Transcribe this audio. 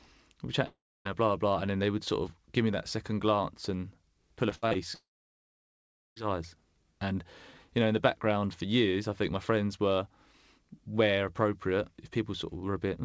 we'd be chatting know, blah, blah, and then they would sort of give me that second glance and pull a face, his eyes? And, you know, in the background for years, I think my friends were, where appropriate, if people sort of were a bit,